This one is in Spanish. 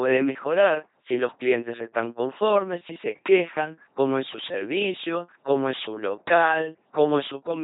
puede mejorar, si los clientes están conformes, si se quejan, cómo es su servicio, cómo es su local, cómo es su